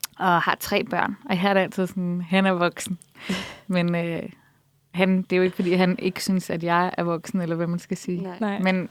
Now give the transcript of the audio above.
og har tre børn. Og jeg har det altid sådan, han er voksen. Men øh, han, det er jo ikke, fordi han ikke synes, at jeg er voksen, eller hvad man skal sige. Nej. Men det